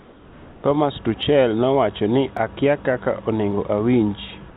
Thomas Tuchel nowacho ni, "akia kaka onengo awinj."